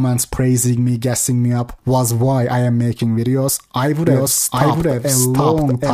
comments praising me, guessing me up, was why I am making videos, I would have stopped a long